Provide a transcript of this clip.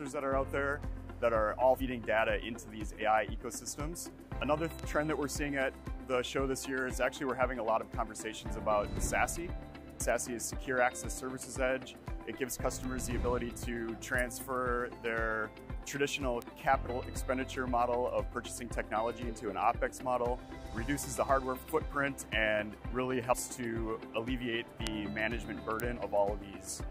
that are out there that are all feeding data into these AI ecosystems. Another trend that we're seeing at the show this year is actually we're having a lot of conversations about SASE, SASE is Secure Access Services Edge. It gives customers the ability to transfer their traditional capital expenditure model of purchasing technology into an OpEx model, reduces the hardware footprint, and really helps to alleviate the management burden of all of these